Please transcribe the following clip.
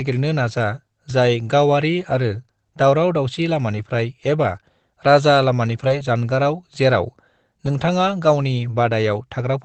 नागिरनो नाजा जाय गावारि आरो दावराव-दावसि लामानिफ्राय एबा राजा लामानिफ्राय जानगाराव जेराव नोंथाङा गावनि बादायाव थाग्राफोरखौ